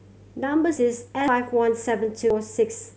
number is S five one seven two four six